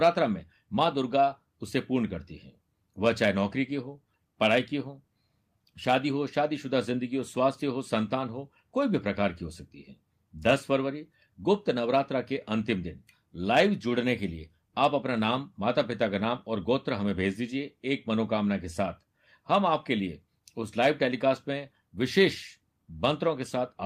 नवरात्रा में माँ दुर्गा उसे पूर्ण करती है वह चाहे नौकरी की हो पढ़ाई की हो शादी हो शादीशुदा जिंदगी हो स्वास्थ्य हो संतान हो कोई भी प्रकार की हो सकती है दस फरवरी गुप्त नवरात्रा के अंतिम दिन लाइव जुड़ने के लिए आप अपना नाम माता पिता का नाम और गोत्र हमें भेज दीजिए एक मनोकामना के साथ हम आपके लिए उस लाइव टेलीकास्ट में विशेष मंत्रों के साथ